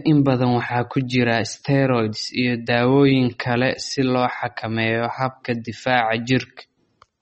inta badan waxaa ku jira steroids iyo dawooyin kale si loo xakameeyo habka difaaca jirka.